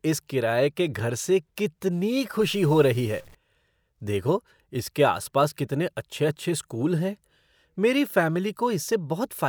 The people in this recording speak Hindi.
इस किराये के घर से कितनी खुशी हो रही है। देखो इसके आसपास कितने अच्छे अच्छे स्कूल हैं। मेरी फ़ैमिली को इससे बहुत